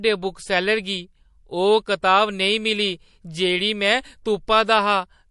बड्डे बुकसैल्लर गी ओह् कताब नेईं मिली जेह्ड़ी में तुप्पा दा हा